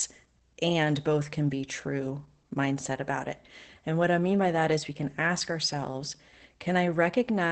and both can be true mindset about it. And what I mean by that is we can ask ourselves can I recognize